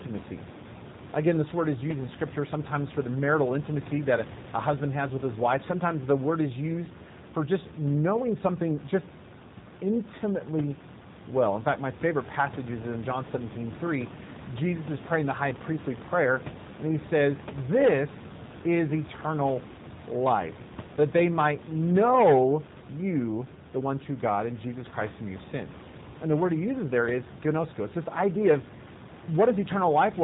intimacy. Again, this word is used in Scripture sometimes for the marital intimacy that a, a, husband has with his wife. Sometimes the word is used for just knowing something just intimately well. In fact, my favorite passage is in John 17 3. Jesus is praying the high priestly prayer, and he says, This is eternal life, that they might know you, the one true God, and Jesus Christ, whom you've sent. And the word he uses there is ginosko. It's this idea of what is eternal life? Well,